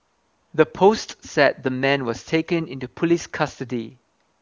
the post said the man was taken into police custody